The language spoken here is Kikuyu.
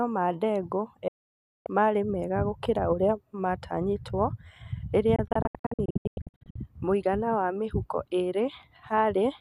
ma ndengũ marĩ mega gũkĩra ũrĩa matanyĩtwo rĩrĩa Tharaka Nithi mũigana wa mĩhuko ĩĩrĩ harĩ